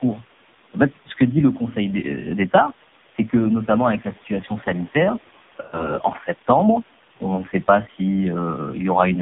courts. En fait, ce que dit le Conseil d'État, c'est que notamment avec la situation sanitaire, euh, en septembre, on sait pas si euh, y aura une